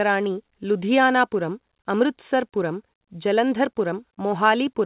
नगराणि लुधियाना पुरम्, अमृतसर् पुरं, जलन्धर् पुरं, मोहाली